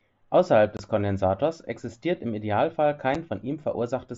Außerhalb des Kondensators existiert im Idealfall kein von ihm verursachtes